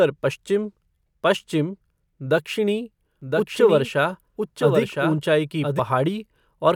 पश्चिम, पश्चिम, दक्षिणी, उच्च वर्षा, अधिक ऊंचाई की पहाड़ी, और